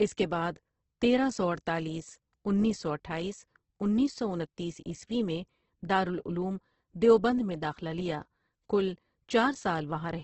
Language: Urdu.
اس کے بعد تیرہ سو اڈتالیس انیس سو اٹھایس انیس سو انتیس عیسوی میں دار العلوم دیوبند میں داخلہ لیا کل چار سال وہاں رہے